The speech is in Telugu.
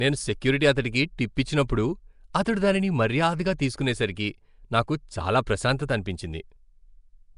నేను సెక్యూరిటీ అతడికి టిప్ ఇచ్చినప్పుడు, అతడు దానిని మర్యాదగా తీసుకునేసరికి నాకు చాలా ప్రశాంతత అనిపించింది.